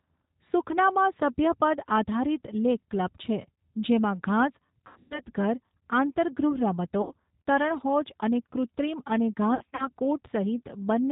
સુખનામાં સભ્યપદ આધારિત lake club છે, જેમાં ઘાસ, કસરતઘર, આંતરગૃહ રમતો, તરણ હોજ અને કૃત્રિમ અને ઘાસના કોર્ટ સહીત બંને